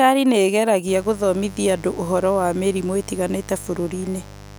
nĩĩgeragia gũthomithia andũ ũhoro wa mĩrimũ ĩtiganĩte bũrũriinĩ